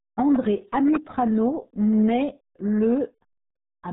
André Amitrano naît le à